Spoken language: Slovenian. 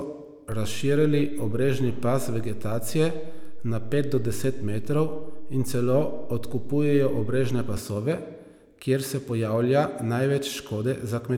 razširili obrežni pas vegetacije na pet do deset metrov in celo odkupujejo obrežne pasove, kjer se pojavlja največ škode za